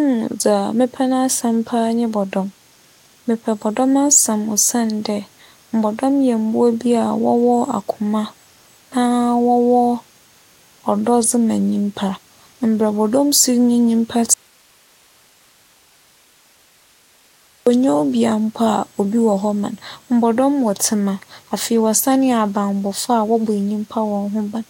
mu dza mepɛ n'asɛm paa nye bͻbͻm. Mepɛ bͻdͻm asɛm osiandɛ mbͻdͻm yɛ mbowa bi a wͻwͻ akoma na wͻwͻ ͻdͻ dze ma nyimpa. Mbrɛ bͻdͻm si nye nyimpa onnyi obiaa mpo a obi wͻ hͻ ma no. Mbͻdͻm wͻ tsema afei wͻsan yɛ abambͻfo a wͻbͻ enyimpa hͻn ho ban.